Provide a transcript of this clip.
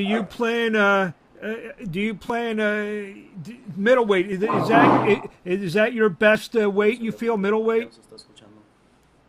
you uh, plan? Uh, uh, do you plan uh, middleweight? Is, is that is, is, that your best uh, weight? You feel middleweight?